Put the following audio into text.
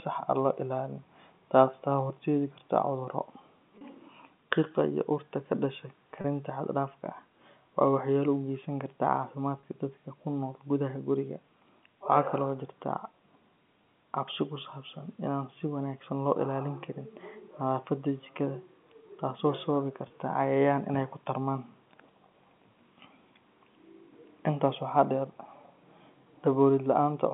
sax ah loo ilaalin taasoo horseedi karta cudurro. Qiiqa iyo urta ka dhasha karinta xad-dhaafka ah waxay waxyeelo u geysan kartaa caafimaadka dadka ku nool gudaha guriga. Waxaa kale oo jirta cabsi ku saabsan in aan si wanaagsan loo ilaalin karin nadaafadda jikada taasoo sababi karta cayayaan inay ku tarmaan. Intaas waxaa dheer, daboolid la’aanta